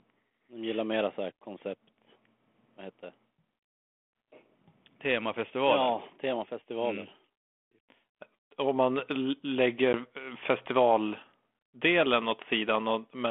De gillar mera så här koncept, vad heter det? Temafestivaler. Ja, temafestivaler. Mm. Om man lägger festivaldelen åt sidan och, men,